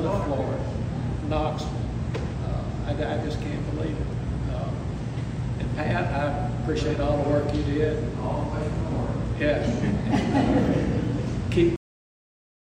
Florida, Knoxville. appreciate all the work you did. All the Yeah. keep